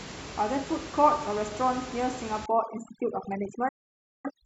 are they food courts or restaurants near Singapore Institute of Management